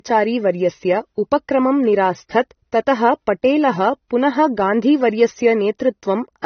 वर्यस्य उपक्रमं निरास्थत्, ततः पटेलः पुनः गान्धि वर्यस्य नेतृत्वम्